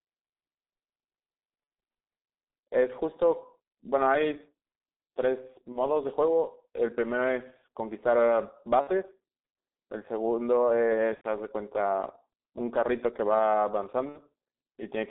es justo, bueno, hay tres modos de juego. El primero es conquistar bases. El segundo es, haz de cuenta, un carrito que va avanzando y tiene